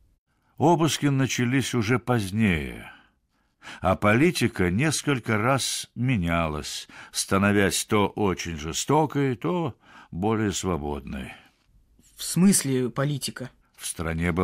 Обыски начались уже позднее, а политика несколько раз менялась, становясь то очень жестокой, то более свободной. В смысле политика? В стране